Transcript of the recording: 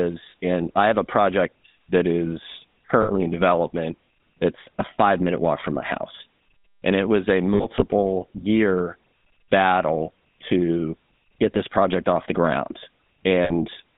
is, and I have a project that is currently in development that's a five minute walk from my house. And it was a multiple year battle to get this project off the ground. And